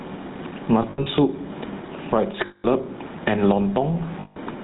Mutton Soup Fried Scallop and Lontong